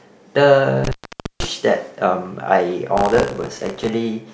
the dish that um I ordered was actually